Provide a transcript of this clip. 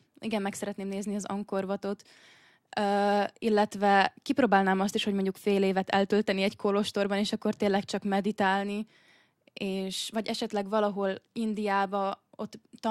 Igen, meg szeretném nézni az Angkorvatot, illetve kipróbálnám azt is, hogy mondjuk fél évet eltölteni egy kolostorban, és akkor tényleg csak meditálni, és vagy esetleg valahol Indiába ott